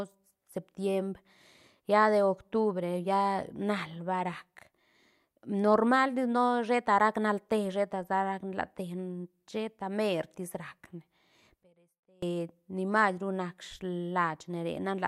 septiembr, lla de octubre lla nal barac normaltis no sheta rac nal te sheta sa rac dlate sheta mertis racne ni mahsru nac lashne re nan